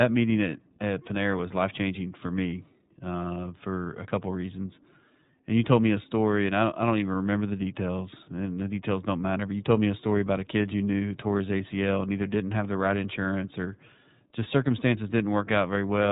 that meeting at, at Panera was life changing for me uh, for a couple reasons. And you told me a story, and I don't, I don't even remember the details, and the details don't matter. But you told me a story about a kid you knew who tore his ACL and either didn't have the right insurance or just circumstances didn't work out very well.